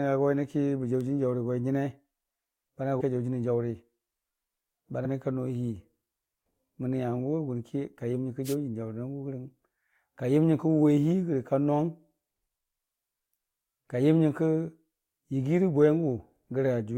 nəngnga go nyənəki bə jaʊ jənii jaʊri go nyəne ba nəngnga ka jaʊ jənil jaʊri ba nyənəki ka no hii məni hangʊ a gurki kayəm nyənki jaʊ jənii jaʊrangʊ rəgəng kayəm nyərii wʊwe hiigərə kanong, kayəm nyəngki yəgirə bwengʊgəra